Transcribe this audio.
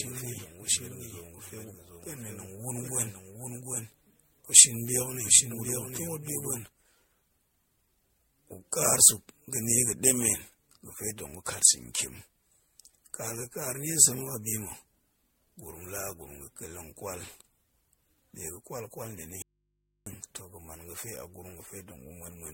ga̱ zoom, ga̱fe gupen ni nɗa̱a̱n wun gwen, gushin bi hok nni buk da̱ gu twoot bi gwen, gu kaar suk ga̱ niega̱ɗemen ga̱fe tong gu kat santiem, kaar ga̱kaar nie nsem hoka bi ma̱? Gurum la a gurum ga̱ kelleng kwal, ɗe ga̱ kwal kwal nda̱ ni toh ga̱man ga̱fe a gurum ga̱fe tong gu muen muen